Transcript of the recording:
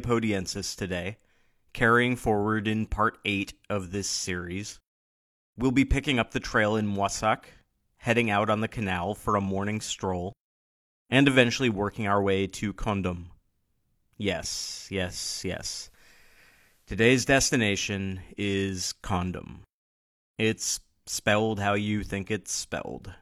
Podiensis today, carrying forward in part 8 of this series. We'll be picking up the trail in Moissac, heading out on the canal for a morning stroll, and eventually working our way to Condom. Yes, yes, yes. Today's destination is Condom. It's spelled how you think it's spelled.